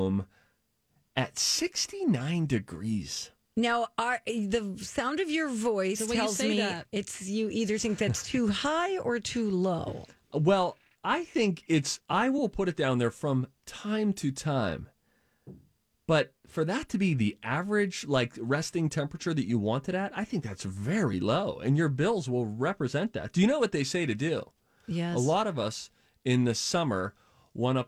at sixty-nine degrees. Now, the sound of your voice tells you me that. it's you either think that's too high or too low. Well, I think it's, I will put it down there from time to time. But for that to be the average, like resting temperature that you want it at, I think that's very low. And your bills will represent that. Do you know what they say to do? Yes. A lot of us in the summer want to